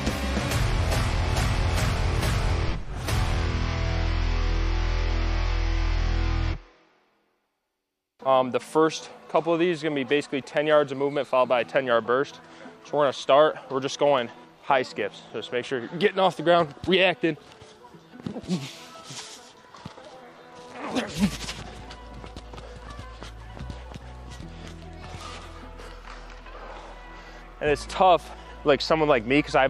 Um, the first couple of these is gonna be basically 10 yards of movement followed by a 10 yard burst. So we're gonna start, we're just going high skips. So just make sure you're getting off the ground, reacting. And it's tough, like someone like me, cause I'm